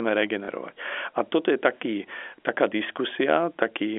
regenerovať. A toto je taký, taká diskusia, taký,